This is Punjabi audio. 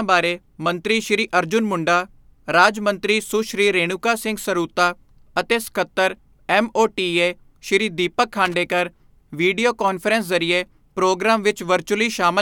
ਬਾਰੇ ਮੰਤਰੀ ਸ਼੍ਰੀ ਅਰਜੁਨ ਮੁੰਡਾ, ਰਾਜ ਮੰਤਰੀ ਸੁਸ਼੍ਰੀ ਰੇਣੂਕਾ ਸਿੰਘ ਸਰੂਤਾ ਅਤੇ ਸੱਕਤਰ, MoTA Shri Deepak Khandekar video conference ਜ਼ਰੀਏ ਪ੍ਰੋਗਰਾਮ ਵਿੱਚ ਵਰਚੁਅਲੀ ਸ਼ਾਮਲ